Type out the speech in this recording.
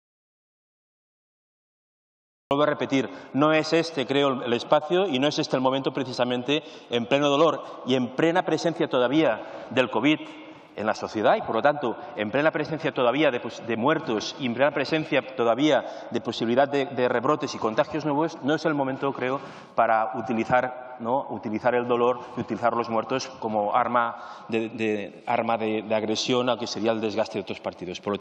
vuelvo a repetir, no es este, creo, el espacio y no es este el momento precisamente en pleno dolor y en plena presencia todavía del COVID en la sociedad y, por lo tanto, en plena presencia todavía de, pues, muertos y en plena presencia todavía de posibilidad de, de rebrotes y contagios nuevos, no es el momento, creo, para utilizar utilizar el dolor y utilizar los muertos como arma, de, arma de, agresión aunque que sería el desgaste de otros partidos. Por lo